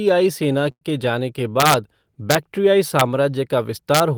सेना के जाने के बाद, बक्ट्रियाई साम्राज्य का विस्तार